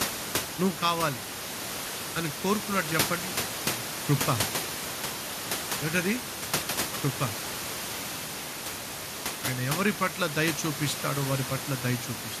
నువ్వు కావాలి అని కోరుకున్నాడు చెప్పండి అది కృప ఏమిటది కృప ఆయన ఎవరి పట్ల దయ చూపిస్తాడో వారి పట్ల దయ చూపిస్తాడు